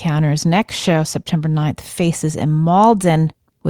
Encounters. Next show, September 9th, Faces in Malden